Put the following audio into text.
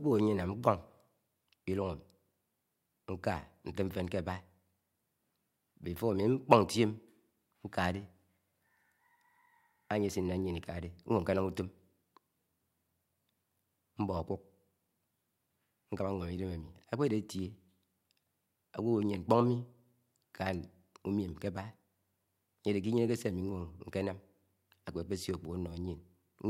ákṕewọ m̃mieṉ ná ńkpon ĺlúng ámi nḱá ntéfén nkébá mbémiśọ ámí ḿkpọń Ńtié ámí nkàdé ánié n̄si ílád yéṇ ikáde Nẃọ nkénám utóm mbọ akúk Nkáma nwám idém ami Akpede atie, ágẃọ áwọyien nḱpọn ḿi ká uḿiem keba ayede kiyiehe se ama Nẃọ nkénám, aẃọ akpésió aḱpọ́h́o ánóyien